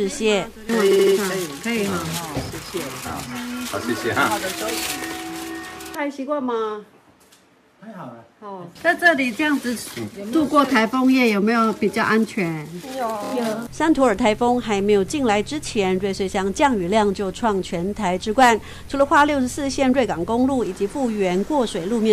谢。可以，可以好好，谢谢。好，谢谢哈。好的，周还习惯吗？还好啊。好。在这里这样子度过台风夜，有没有比较安全？有。三土尔台风还没有进来之前，瑞穗乡降雨量就创全台之冠。除了跨六十四线瑞港公路以及复原过水路面